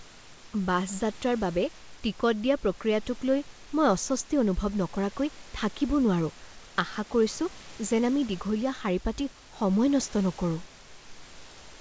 Bus যাত্ৰাৰ বাবে ticket দিয়া প্ৰক্ৰিয়াটোক লৈ মই অস্বস্তি অনুভৱ নকৰাকৈ থাকিব নোৱাৰোঁ, আশা কৰিছোঁ যেন আমি দীঘলীয়া শাৰী পাতি সময় নষ্ট নকৰোঁ।